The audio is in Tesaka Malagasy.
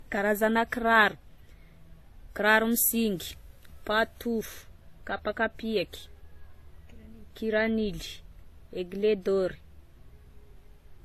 Karazana kiraro: kiraro misingy, patofo, kapa kapiaky, kiranily, aigle d'or,